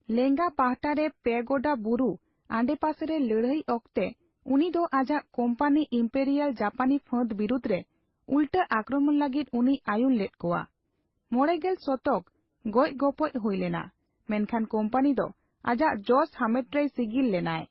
ᱞᱮᱸᱜᱟ ᱯᱟᱦᱴᱟᱨᱮ ᱯᱮᱜᱳᱰᱟ ᱵᱩᱨᱩ ᱟᱰᱮᱯᱟᱥᱮ ᱨᱮ ᱞᱟᱹᱲᱦᱟᱹᱭ ᱚᱠᱛᱮ ᱩᱱᱤ ᱫᱚ ᱟᱡᱟᱜ ᱠᱳᱢᱯᱟᱱᱤ ᱤᱢᱯᱮᱨᱤᱭᱟᱞ ᱡᱟᱯᱟᱱᱤ ᱯᱷᱟᱹᱫᱽ ᱵᱤᱨᱩᱫᱷᱽ ᱨᱮ ᱩᱞᱴᱟᱹ ᱟᱠᱨᱚᱢᱚᱱ ᱞᱟᱹᱜᱤᱫ ᱩᱱᱤᱭ ᱟᱹᱭᱩᱨ ᱞᱮᱫ ᱠᱚᱣᱟ, ᱢᱚᱲᱮᱜᱮᱞ ᱥᱚᱛᱚᱠ ᱜᱚᱡᱼᱜᱚᱯᱚᱡ ᱦᱩᱭ ᱞᱮᱱᱟ, ᱢᱮᱱᱠᱷᱟᱱ ᱠᱳᱢᱯᱟᱱᱤ ᱫᱚ ᱟᱡᱟᱜ ᱡᱚᱥ ᱦᱟᱢᱮᱴ ᱨᱮᱭ ᱥᱤᱜᱤᱞ ᱞᱮᱱᱟᱭ ᱾